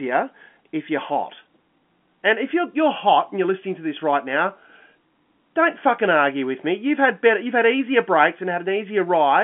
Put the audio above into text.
easier if you're hot, and if you're you're hot and you're listening to this right now. Don't fucking argue with me. You've had better, you've had easier breaks and had an easier ride